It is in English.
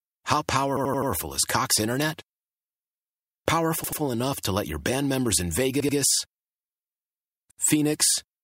How powerful is Cox Internet? Powerful enough to let your band members in Vegas, Phoenix,